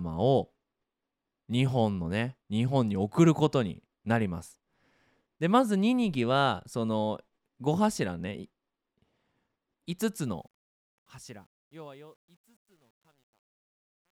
を日本のね日本に送ることになります。でまずニニギはその5柱ね5つの柱要はよ5つの神様、ね、5